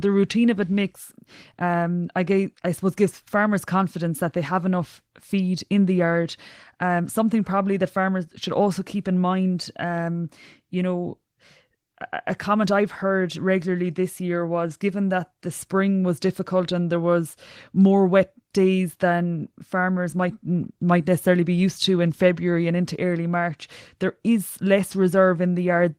the routine of it makes, um, I guess I suppose gives farmers confidence that they have enough feed in the yard. Um, something probably that farmers should also keep in mind. Um, you know, a comment I've heard regularly this year was given that the spring was difficult and there was more wet days than farmers might might necessarily be used to in February and into early March. There is less reserve in the yard